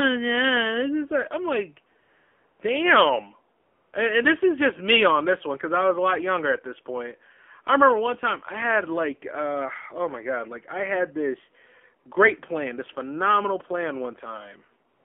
no. This is like, I'm like, Damn. And this is just me on this one because I was a lot younger at this point. I remember one time I had like, uh, oh my god, like I had this great plan, this phenomenal plan one time,